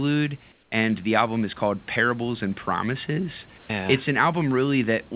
Prelude, and the album is called Parables and Promises. Yeah. It's an album really that